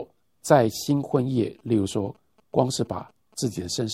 在新婚夜，例如说，光是把自己的身上